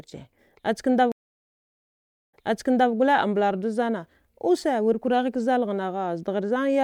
asandav gole mblardu zana usa wir kuraghik zalaghnagha zdgharzan